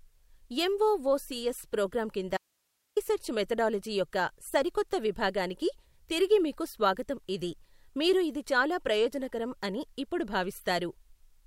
MOOCs program కింద research methodology యొక్క సరికొత్త విభాగానికి తిరిగి మీకు స్వాగతం ఇది. మీరు ఇది చాలా ప్రయోజనకరం అని ఇప్పుడు భావిస్తారు.